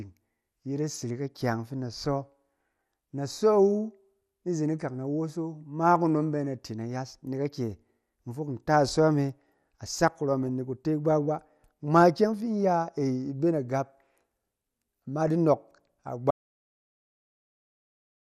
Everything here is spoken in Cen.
yet asirik akyang fin in da sɔ. Na sɔ wu, ni zen ikak na woso ma kunom bɛ nate na yas, nɛk akyɛ in fok nta sɔ me, a sak kurɔm'in te gbagba ngma ikyɛng fin in ya, ey i bɛ na gap ama a di nɔɔk agbagba